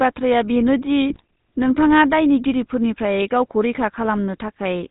बाथ्राया बेनो दि नोंथाङा दायनिगिरिफोरनिफ्राय गावखौ रैखा खालामनो थाखाय